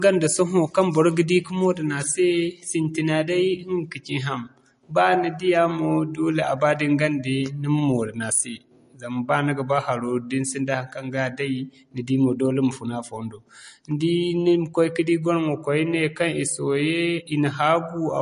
gande sohõ kaŋ bor ga da ka moo daŋ a se, sintina day ɲga kaci ham. Ba ni diya mo, doole a ba da ni gande ma moo daŋ a se zama ba ni ga ba haro da ni sinda haŋkaŋ ga day, ni di mo doole ma fun a fondo. Ni di ni ma koy ka di gwarŋwo koyne kaŋ i sooye, i na haagu, a